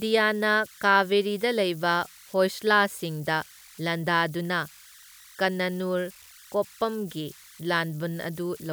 ꯄꯥꯟꯗꯤꯌꯥꯅ ꯀꯚꯦꯔꯤꯗ ꯂꯩꯕ ꯍꯣꯏꯁꯂꯁꯤꯡꯗ ꯂꯥꯟꯗꯥꯗꯨꯅ ꯀꯟꯅꯅꯨꯔ ꯀꯣꯞꯄꯝꯒꯤ ꯂꯥꯟꯕꯟ ꯑꯗꯨ